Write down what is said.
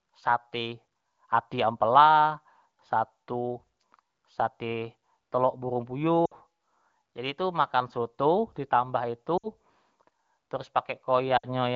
sate ati ampela, satu sate telok burung puyuh, jadi tu makan soto ditambah itu terus pakek koya nyo